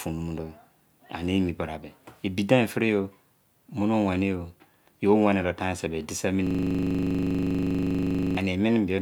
fun mumu dọ ani emi bra be ebi dein firi yo emini o weni yo! Yo weni dọ tain so e dise mini ani omini